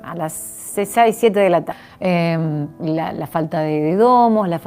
a las 6, 7 de la tarde. Em, la, falta de, domos, la